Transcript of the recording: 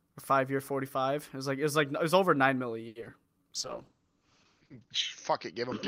Or five year, forty five. It was like it was like it was over nine mil a year. So, fuck it, give him